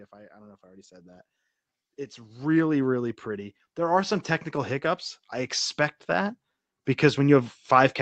If I, I don't know if I already said that. It's really, really pretty. There are some technical hiccups. I expect that because when you have five